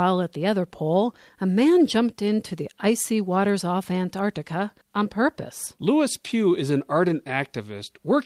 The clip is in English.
at the other pole, a man jumped into the icy waters off Antarctica on purpose. Lewis Pugh is an ardent activist working